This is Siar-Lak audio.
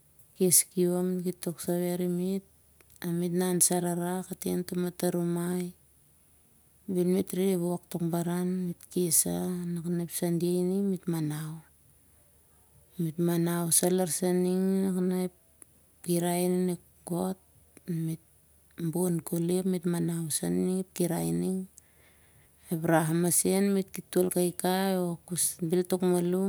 kes kiom dit ki toksave arim met. met han sarara kating on toh mata rumai. bel met re wok tok baran met kes sah. ep sunde met manau. sah. met bon koli ap met manau sah. ep rah masen met ki tol kaikai